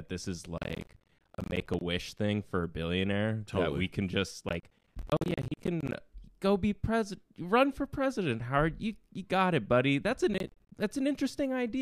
this is like a make a wish thing for a billionaire. Totally. That we can just, like, oh, yeah, he can go be president, run for president, Howard. You you got it, buddy. That's an it. That's an interesting idea."